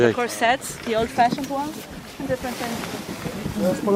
de ahí.